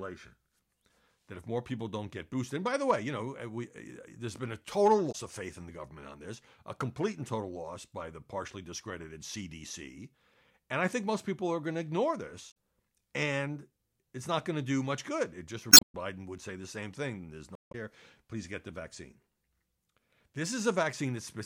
that if more people don't get boosted, and by the way, you know, uh, we, uh, there's been a total loss of faith in the government on this, a complete and total loss by the partially discredited CDC. And I think most people are going to ignore this, and it's not going to do much good. It just Biden would say the same thing there's here, please get the vaccine. This is a vaccine that's